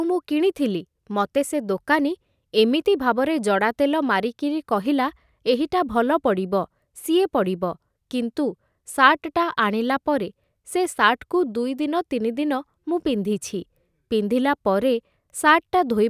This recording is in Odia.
ମୁଁ କିଣିଥିଲି, ମତେ ସେ ଦୋକାନୀ ଏମିତି ଭାବରେ ଜଡ଼ା ତେଲ ମାରିକିରି କହିଲା, ଏହିଟା ଭଲ ପଡ଼ିବ, ସିଏ ପଡ଼ିବ କିନ୍ତୁ ଶାର୍ଟଟା ଆଣିଲା ପରେ, ସେ ଶାର୍ଟକୁ ଦୁଇଦିନ ତିନିଦିନ ମୁଁ ପିନ୍ଧିଛି, ପିନ୍ଧିଲା ପରେ ଶାର୍ଟଟା